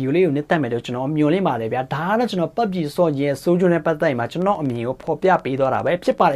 ဒီယိုလေးကိုနစ်သက်မယ်လို့ကျွန်တော်မျှော်လင့်ပါတယ်ဗျ။ဒါကတော့ကျွန်တော် PUBG Sword ရဲ့စိုးကျုံတဲ့ပတ်သက်မှာကျွန်တော်အမြင်ကိုဖော်ပြပေးသွားတာပဲဖြစ်ပါတ